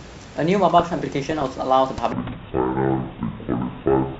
a new mobile application allows the public to find out if they qualify for